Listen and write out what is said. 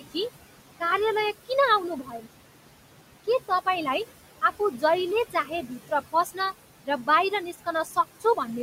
कार्यालय किन आउनुभएन? के तपाईँलाई आफू जहिले चाहे भित्र पस्न र बाहिर निस्कन सक्छु भन्ने